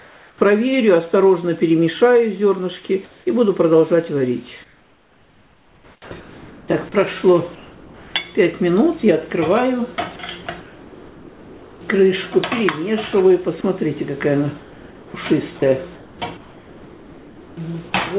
проверю, осторожно перемешаю зернышки и буду продолжать варить. Так, прошло 5 минут, я открываю крышку, перемешиваю. Посмотрите, какая она пушистая.